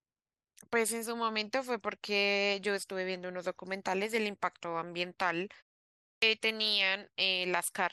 Pues en su momento fue porque yo estuve viendo unos documentales del impacto ambiental que tenían eh, las